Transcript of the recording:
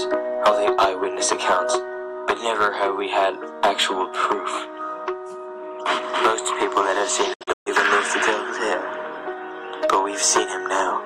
all the eyewitness accounts, but never have we had actual proof. Most people that have seen him don't even know if tell the tale, but we've seen him now